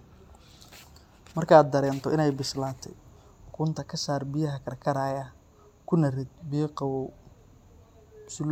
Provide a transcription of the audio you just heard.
Marka aad dareento inay bislaatay, ukunta ka saar biyaha karkaraya, kuna rid biyo qabow si